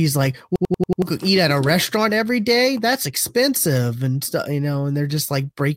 like, go eat at a restaurant every day? That's expensive and stuff, you know, and they're just like